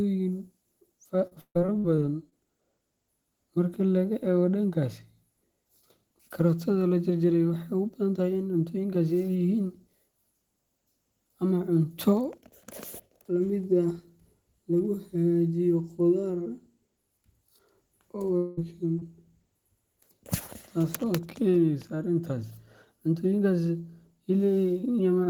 ama karootada la jarjaray, waxay u badan tahay in cuntooyinkaasi ay yihiin ama cunto la mid ah oo